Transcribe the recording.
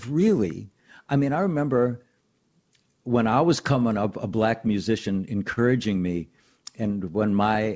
really. I mean, I remember when I was coming up, a black musician encouraging me. And when my